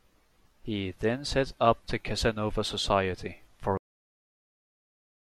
He then set up the Casanova Society, for